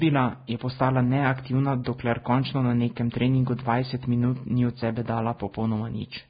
ponudila, je postala neaktivna, dokler končno na nekem treningu dvajset minut ni od sebe dala popolnoma nič.